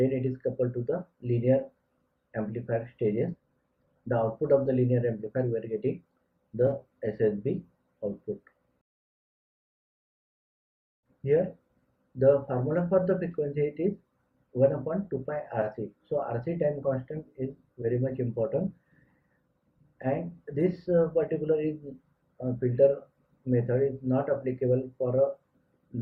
then it is coupled to the linear amplifier stages. The output of the linear amplifier we are getting the SSB output. Here the formula for the frequency it is 1 upon 2 pi RC. So RC time constant is very much important and this uh, particular is, uh, filter method is not applicable for a